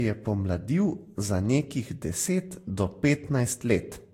je pomladil za nekih deset do petnajst let.